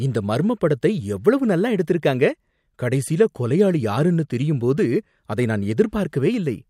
இந்த மர்மப் படத்தை எவ்வளவு நல்லா எடுத்திருக்காங்க, கடைசில கொலையாளி யாருன்னு தெரியும் போது அதை நான் எதிர்பாக்கவே இல்லை.